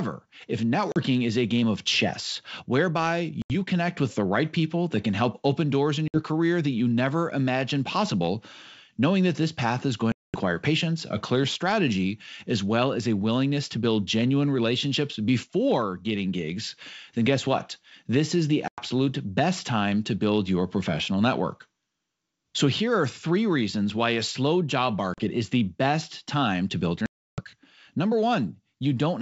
if networking is a game of chess, whereby you connect with the right people that can help open doors in career that you never imagined possible, knowing that this path is going require patience, a clear strategy, as well as a willingness to build genuine relationships before getting gigs, then guess what? This is the absolute best time to build your professional network. So, here are three reasons why a slow job market is the best time to build your Number one, you don't